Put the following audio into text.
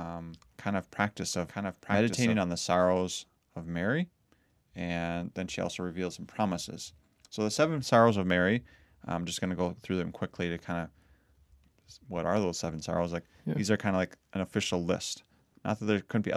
um, kind of practice of meditating on the sorrows of Mary, and then she also revealed some promises. So the seven sorrows of Mary, I'm just going to go through them quickly to kind of what are those seven sorrows? Like yeah. these are kind of like an official list. Not that there couldn't be